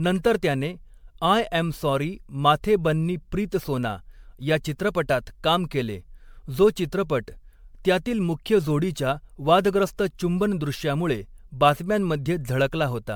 नंतर त्याने 'I am sorry Mathe Banni Preethsona' या चित्रपटात काम केले, जो चित्रपट त्यातील मुख्य जोडीच्या वादग्रस्त चुंबन दृश्यामुळे बातम्यांमध्ये झळकला होता.